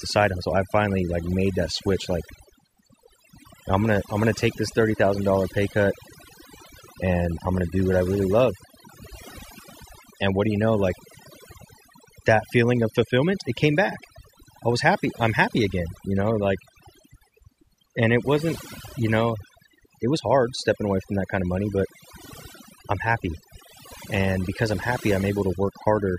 the side hustle. I finally like made that switch. Like I'm gonna I'm gonna take this thirty thousand dollar pay cut, and I'm gonna do what I really love. And what do you know? Like that feeling of fulfillment, it came back. I was happy. I'm happy again. You know, like, and it wasn't. You know, it was hard stepping away from that kind of money, but I'm happy and because I'm happy, I'm able to work harder